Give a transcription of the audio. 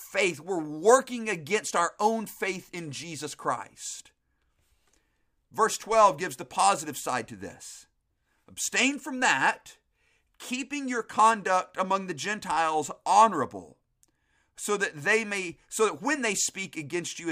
faith we're working against our own faith in Jesus Christ verse 12 gives the positive side to this abstain from that keeping your conduct among the gentiles honorable so that they may so that when they speak against you